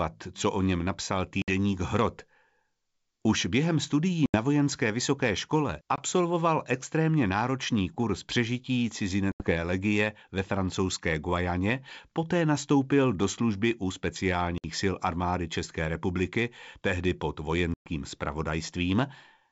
co o něm napsal týdeník Hrod, už během studií vojenské vysoké škole absolvoval extrémně náročný kurz přežití cizinecké legie ve francouzské Guajaně, poté nastoupil do služby u speciálních sil armády České republiky, tehdy pod vojenským spravodajstvím,